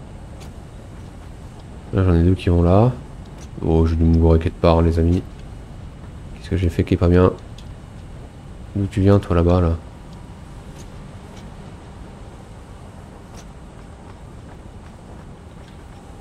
Là, j'en ai deux qui vont là. Oh, j'ai dû me gourer quelque part, les amis. Qu'est-ce que j'ai fait qui est pas bien D'où tu viens, toi, là-bas, là,